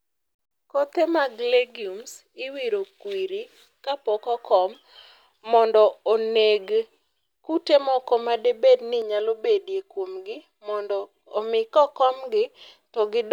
kothe mag legumes iwiro kwiri kapok okom mondo oneg kute moko madibed ni nyalo bedie kuom gi mondo omi ka okomgi to